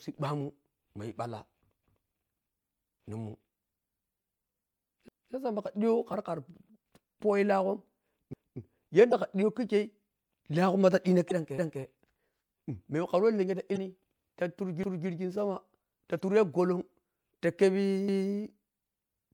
saiɓɓamun muyi balla nimun shiyasa makha hdiyho khara khari poghe siɓɓgho ti makaranta yadda khadhiyho kikkhelahgho ma ta dhina khedhern khr mr khare wah lennya ta illahni ta turi girgi sama ta turiyha gollung ta khebe